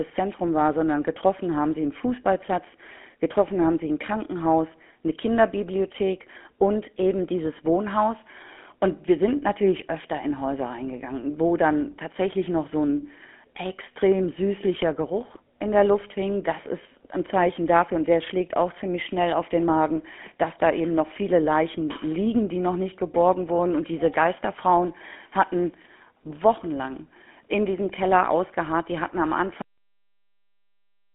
Zentrum war, sondern getroffen haben sie einen Fußballplatz, getroffen haben sie ein Krankenhaus, eine Kinderbibliothek und eben dieses Wohnhaus. Und wir sind natürlich öfter in Häuser eingegangen, wo dann tatsächlich noch so ein extrem süßlicher Geruch in der Luft hing. Das ist ein Zeichen dafür und der schlägt auch ziemlich schnell auf den Magen, dass da eben noch viele Leichen liegen, die noch nicht geborgen wurden. Und diese Geisterfrauen hatten wochenlang in diesem Keller ausgeharrt. Die hatten am Anfang